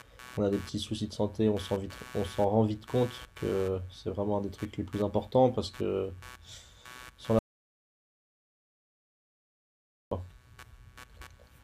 on a des petits soucis de santé, on s'en vite, on s'en rend vite compte que c'est vraiment un des trucs les plus importants parce que sans la quoi.